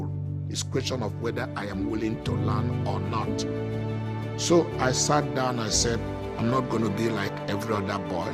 It's question of whether I am willing to learn or not. So I sat down, I said, I'm not going to be like every other boy.